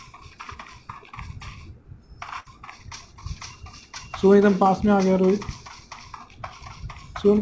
सो एकदम पास में आ गया रोहित सोन